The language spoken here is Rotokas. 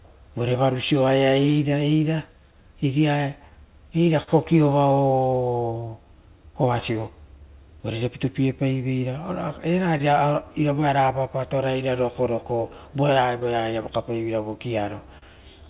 varu sova raia eiria eira kokiova koasiu uvare oira pitupiepaivera ora era apapato ora eira rokoroko uva evoa. Evoa oaea vokapaiveira vokiaro